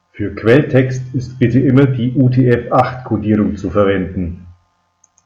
Für Quelltext ist bitte immer die UTF-acht-Kodierung zu verwenden.